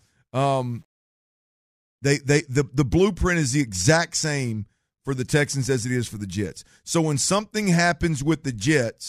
um, they they the, the blueprint is the exact same for the Texans as it is for the Jets. So when something happens with the Jets,